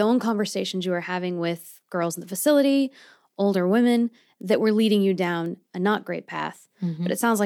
own conversations you were having with girls in the facility, older women that were leading you down a not great path. Mm-hmm. But it sounds like